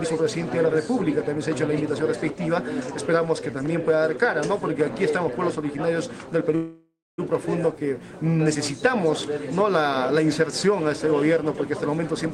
mismo presidente de la República también se ha hecho la invitación respectiva. Esperamos que también pueda dar cara, ¿no? porque aquí estamos pueblos originarios del Perú profundo que necesitamos ¿no? la, la inserción a este gobierno, porque hasta el momento siempre